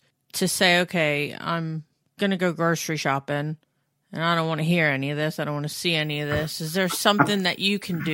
to say, okay, I'm going to go grocery shopping and I don't want to hear any of this. I don't want to see any of this. Is there something that you can